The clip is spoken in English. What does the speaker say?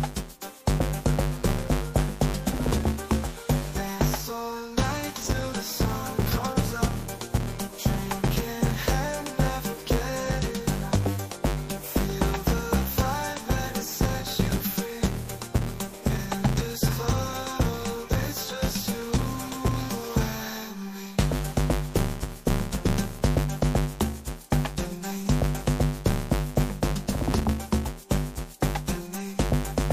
the sun comes up